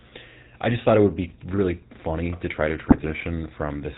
I just thought it would be really funny to try to transition from this